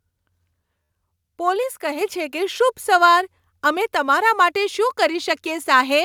Police કહે છે કે, શુભ સવાર. અમે તમારા માટે શું કરી શકીએ, સાહેબ?